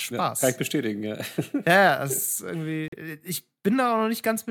Spaß. Ja, kann ich bestätigen, ja. ja, es ist irgendwie, ich bin da auch noch nicht ganz mit